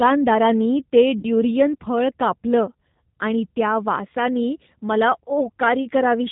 दुकानदारानी ते ड्युरियन फळ कापलं आणि त्या वासानी मला ओकारी करावीशी